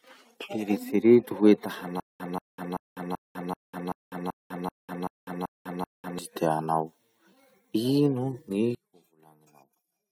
Eritsereto hoe ta hanapaky tianao. Ino gny hovolagninao?